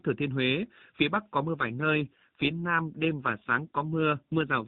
Thừa Thiên Huế, phía Bắc có mưa vài nơi, phía Nam đêm và sáng có mưa, mưa rào